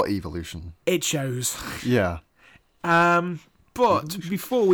Evolution. It shows. Yeah. um, but before we